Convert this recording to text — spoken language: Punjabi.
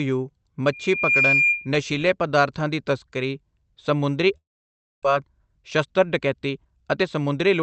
ਯੂ ਮੱਛੀ ਪਕੜਣ, ਨਸ਼ੀਲੇ ਪਦਾਰਥਾਂ ਦੀ ਤਸਕਰੀ, ਸਮੁੰਦਰੀ ਆਤੰਕਵਾਦ, ਸਸ਼ਤਰ ਡਕੈਤੀ ਅਤੇ ਸਮੁੰਦਰੀ